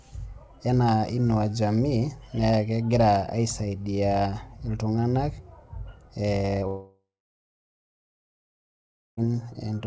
enaa Inaua Jamii naa kegira aisaidia iltungana .